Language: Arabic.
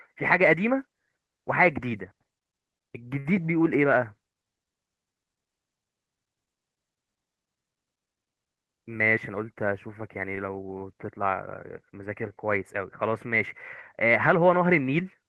في حاجة قديمة وحاجة جديدة الجديد بيقول إيه بقى ماشي أنا قلت أشوفك يعني لو تطلع مذاكر كويس أوي خلاص ماشي آه، هل هو نهر النيل